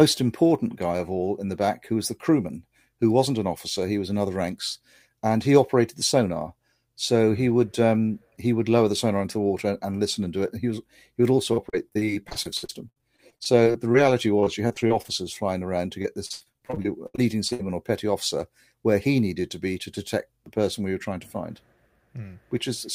most important guy of all in the back, who was the crewman, who wasn't an officer. He was in other ranks, and he operated the sonar. So he would um, he would lower the sonar into the water and listen and do it. He was he would also operate the passive system. So the reality was you had three officers flying around to get this probably a leading seaman or petty officer, where he needed to be to detect the person we were trying to find, mm. which is a